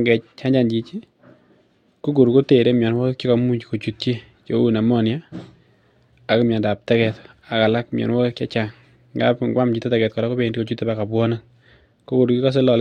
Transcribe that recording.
kechanjan chichi ko kor kotere mionwogik cheimuch kochutyi cheu pneumonia ak miondab tegeet ak alak mionwogik chechang ngap ngoam chito tegeet kobendii kochute baka pwonik ko kor ikose lole